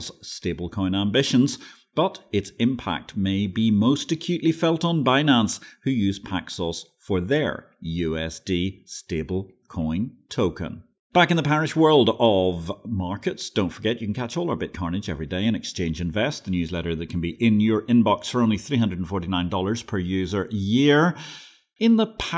stablecoin ambitions, but its impact may be most acutely felt on Binance, who use Paxos for their USD stablecoin token. Back in the parish world of markets, don't forget you can catch all our bit carnage every day in Exchange Invest, the newsletter that can be in your inbox for only $349 per user year in the parish